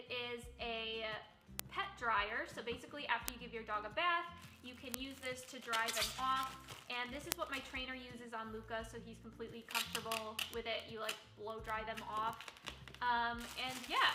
is a pet dryer. So basically after you give your dog a bath, you can use this to dry them off. And this is what my trainer uses on Luca, so he's completely comfortable with it. You like blow dry them off. Um, and yeah,